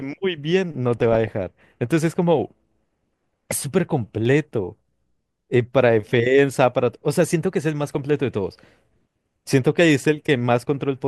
muy bien no te va a dejar. Entonces, es como es súper completo. eh, para defensa, para... O sea, siento que es el más completo de todos. Siento que es el que más control